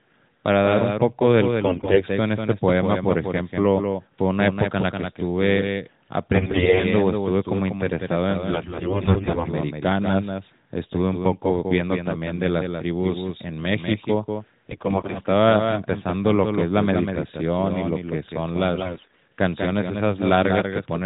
Para dar un poco del contexto en este poema, por ejemplo, fue una época en la que estuve aprendiendo o estuve como interesado en las tribus nativoamericanas, estuve un poco viendo también de las tribus en México y como que estaba empezando lo que es la meditación y lo que son las canciones esas largas que ponen